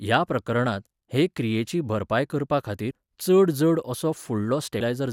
ह्या प्रकरणांत, हे क्रियेची भरपाय करपाखातीर, चड जड असो फुडलो स्टेबिलायझर